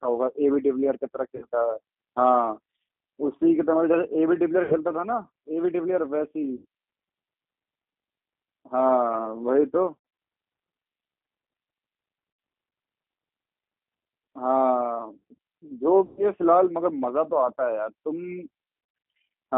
होगा AB de Villiers की तरह खेलता है हाँ उसी की तरह मतलब जैसे एबी डिविलियर खेलता था ना एबी डिविलियर वैसी हाँ वही तो हाँ जो है फिलहाल मगर मजा तो आता है यार तुम हाँ